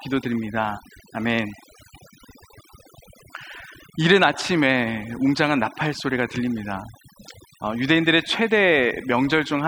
기도드립니다. 아멘. 이른 아침에 웅장한 나팔 소리가 들립니다. 어, 유대인들의 최대 명절 중